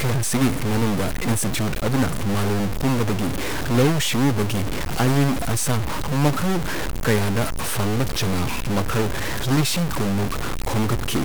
ꯀꯌꯥꯁꯤꯒꯤ ꯃꯅꯨꯡꯗ, ꯏꯟꯁꯇꯤꯇ꯭ꯌꯨꯠꯑꯗꯨꯅ ꯃꯥꯂꯦꯝ ꯄꯨꯝꯕꯗꯒꯤ ꯂꯧꯎ ꯁꯤꯡꯎꯕꯒꯤ ꯑꯌꯤꯡ ꯑꯁꯥ ꯃꯈꯜ ꯀꯌꯥꯗ ꯐꯪꯕ ꯆꯅꯥ ꯃꯈꯜ ꯂꯤꯁꯤꯡ ꯀꯨꯟ ꯃꯨꯛ ꯈꯣꯝꯒꯠꯈꯤ꯫